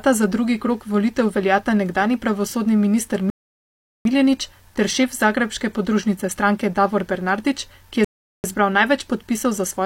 za drugi krog volitev veljata nekdanji pravosodni minister Miljenić ter šef zagrebške podružnice stranke Davor Bernardić, ki je zbral največ podpisov za